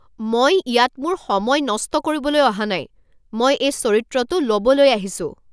মই ইয়াত মোৰ সময় নষ্ট কৰিবলৈ অহা নাই! মই এই চৰিত্ৰটো ল'বলৈ আহিছোঁ।